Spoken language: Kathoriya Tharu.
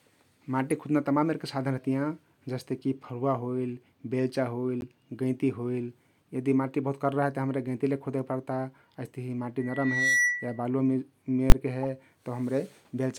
माटी खुद्ना तमाम मेरके साधन रहतियाँ । जस्ते कि फरुहा होइल, बेल्चा होइल, गैंती होइल यदि माटि बहुत कर्रा है ते हम्रे गैंती ले खोदे पर्ता । अइस्तहिं माटी नरम हे या बालुवा मेरके हे तउ हम्रे बेल्चा